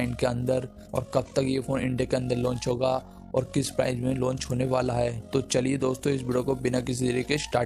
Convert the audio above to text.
nine के अंदर और कब तक ये फ़ोन इंडिया के अंदर लॉन्च होगा और किस प्राइस में लॉन्च होने वाला है तो चलिए दोस्तों इस वीडियो को बिना किसी देरी के स्टार्ट